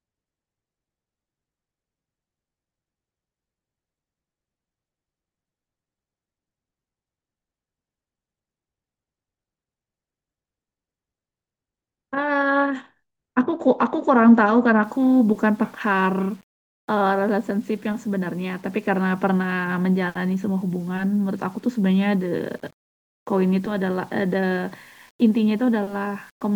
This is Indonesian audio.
Ah, Aku ku- aku kurang tahu karena aku bukan pakar eh, relationship yang sebenarnya, tapi karena pernah menjalani semua hubungan, menurut aku tuh sebenarnya the koin itu adalah ada intinya itu adalah